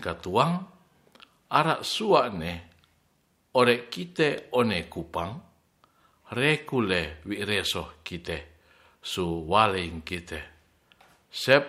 tuang ara sua'ne ore kite one kupang rekule wi reso kite suwalei kite sep